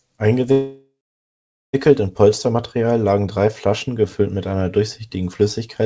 Eingewickelt in Polstermaterial lagen drei Flaschen, gefüllt mit einer durchsichtigen Flüssigkeit,